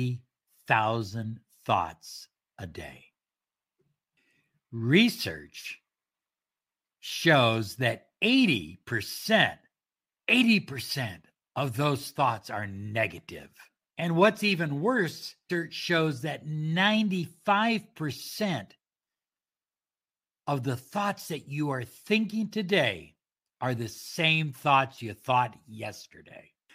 80,000 thoughts a day. Research shows that 80%, 80% of those thoughts are negative. And what's even worse research shows that 95% of the thoughts that you are thinking today are the same thoughts you thought yesterday.